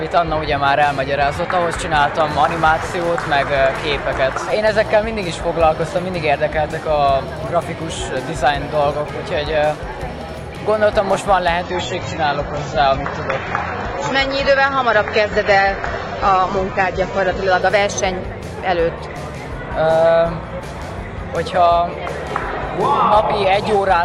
amit Anna ugye már elmagyarázott, ahhoz csináltam animációt, meg képeket. Én ezekkel mindig is foglalkoztam, mindig érdekeltek a grafikus design dolgok, úgyhogy gondoltam, most van lehetőség, csinálok hozzá, amit tudok. És mennyi idővel hamarabb kezded el a munkát gyakorlatilag a verseny előtt? Ö, hogyha napi egy órát